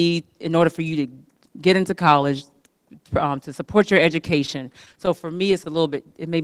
need in order for you to get into college um, to support your education. So for me, it's a little bit, it may